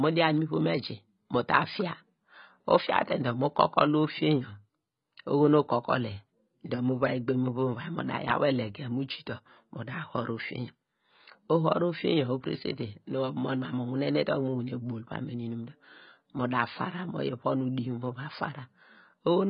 mu dian mu ivom eji mu ta fia. Ufia te dor mu kokolla ofinye yor. Oho nu ukokol le do mu va yi gbe mu ivom uvia mu da yaw elege mu ja uto mu da hur`a ofinye hor, uhur` ofinye yor uvirese nu umonde mam mu, owinenete okunu mu bu a ne bol va mene inum dor, mu da fara. Uvon